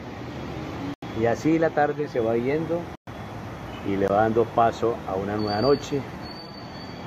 y así la tarde se va yendo y le va dando paso a una nueva noche.